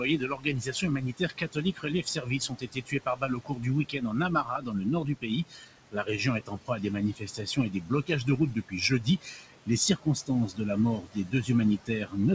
de l'organisation humanitaire catholique Relief Service ont été tués par balle au cours du week-end en Amara, dans le nord du pays. La région est en proie à des manifestations et des blocages de routes depuis jeudi. Les circonstances de la mort des deux humanitaires ne sont